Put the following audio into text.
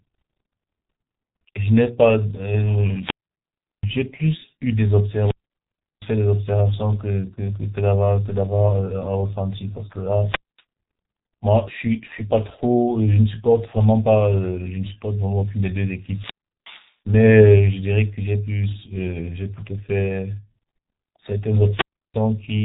je n'ai pas, euh, euh, j'ai plus eu des des observations que que que, que d'avoir que d'avoir euh, un ressenti, parce que là, moi, je suis je suis pas trop, euh, je ne supporte vraiment pas, euh, je ne supporte vraiment aucune des deux mais euh, je dirais que j'ai plus, euh, j'ai plutôt fait certaines qui